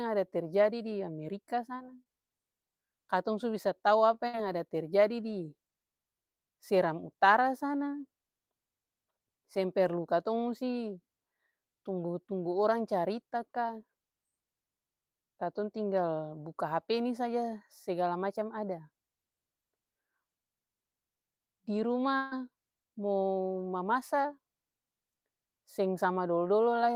yang ada terjadi di amerika sana, katong su bisa tau apa terjadi di seram utara sana, seng perlu katong musti tunggu orang carita ka, katong tinggal buka hp nih saja segala macam ada. Diruma mo mamasa seng sama dolo-dolo lai